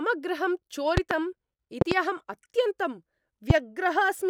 गृहं चोरितम् इति अहम् अत्यन्तं व्यग्रः अस्मि।